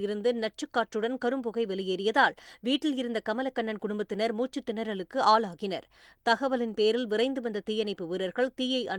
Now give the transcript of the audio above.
இருந்து நச்சுக்காற்றுடன் கரும்புகை வெளியேறியதால் வீட்டில் இருந்த கமலக்கண்ணன் குடும்பத்தினர் மூச்சு திணறலுக்கு ஆளாகினர் தகவலின் பேரில் விரைந்து வந்த தீயணைப்பு வீரர்கள் தீயை